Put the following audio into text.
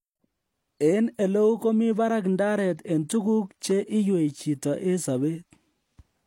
en eleu komi barak ndaret en tuguk che iywei chito en sobeet